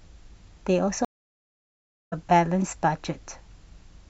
they also balanced budget